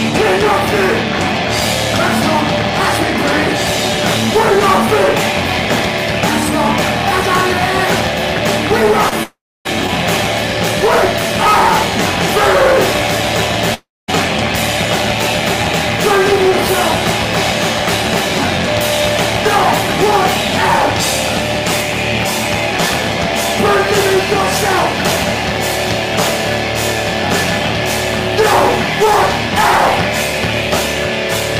need. We're nothing.